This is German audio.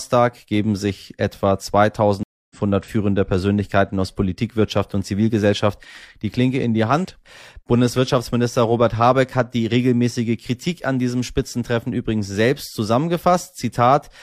Donnerstag geben sich etwa 2500 führende Persönlichkeiten aus Politik, Wirtschaft und Zivilgesellschaft die Klinke in die Hand. Bundeswirtschaftsminister Robert Habeck hat die regelmäßige Kritik an diesem Spitzentreffen übrigens selbst zusammengefasst. Zitat,